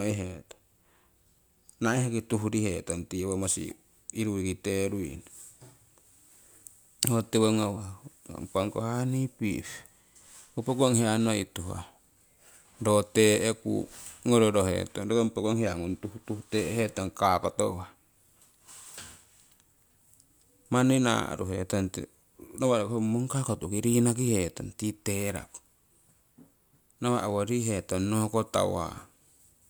ngoihetong naiheki tuh'rihetong tii uruwiiki tee'ruii' no'ho tiwo gawah. Impa ongko honeybee ho pokong hia noi tuhah ro tee'ku ngororohetong roki ong pokong hia ngung tuh'tuh'tee hetong kaakotowah manni naaruhetong, nawa' ho mongkako tu'ki riinaki hetong tii tee raku nawa' oworihetong noko tawang